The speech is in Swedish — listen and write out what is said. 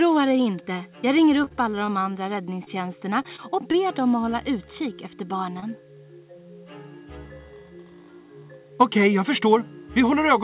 Oroa dig inte. Jag ringer upp alla de andra räddningstjänsterna och ber dem att hålla utkik efter barnen. Okej, okay, jag förstår. Vi håller ögonen